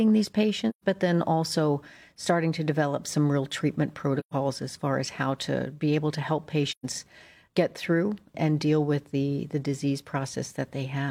these patients, but then also starting to develop some real treatment protocols as far as how to be able to help patients get through and deal with the, the disease process that they have.